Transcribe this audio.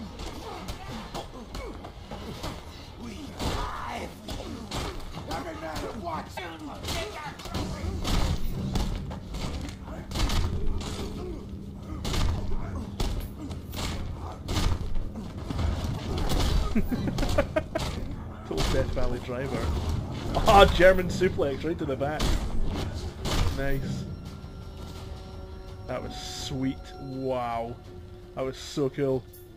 driver. Ah, oh, German suplex right to the back. Nice. That was sweet. Wow. That was so cool.